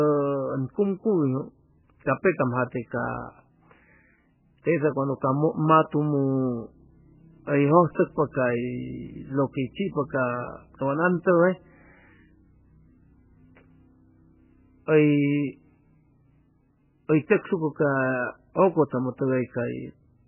ʉn cumcuyjʉ ca pecam jate ca esa cuando ca matumu hʉy jʉjchʉcpa ca loque hʉy chipa can antʉgay hʉy tzʉcsucʉ ca ʉcʉtzamʉ tʉgay cay